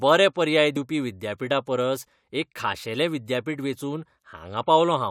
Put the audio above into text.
बरे पर्याय दिवपी विद्यापीठा परस एक खाशेलें विद्यापीठ वेंचून हांगां पावलों हांव.विद्यार्थी